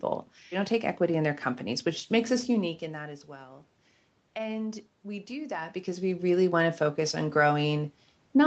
people we don't take equity in their companies which makes us unique in that as well and we do that because we really want to focus on growing